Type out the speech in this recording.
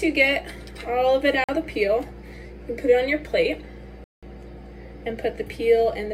you get all of it out of the peel, you put it on your plate and put the peel and the